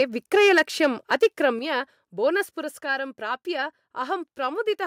विक्रयलक्ष्यं अतिक्रम्य बोनस्पुरस्कारं प्राप्य अहं प्रमुदितः